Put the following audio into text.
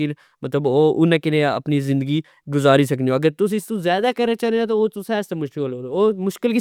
مطلب انا کہ آ اپنی ذندگی گزاری سکنے, او اگر تساں استو ذئدہ کرنا چاہنے او تہ او تساں واستہ مشکل ہو جانے او مشکل